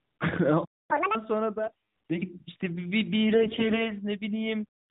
Ormandan sonra da ne git- işte bir, bir bira içeriz ne bileyim